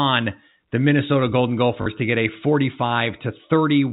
on the Minnesota Golden Gophers to get a 45 to 31